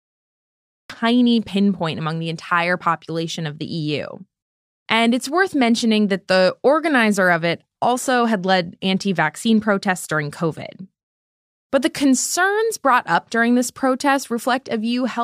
tiny pinpoint among the entire population of the EU. And it's worth mentioning that the organizer of it also had led anti vaccine protests during COVID. But the concerns brought up during this protest reflect a view held